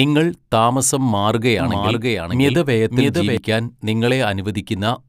നിങ്ങൾ താമസം മാറുകയാണെങ്കിൽ, മിതവ്യയത്തിൽ ജീവിക്കാൻ നിങ്ങളെ അനുവദിക്കുന്ന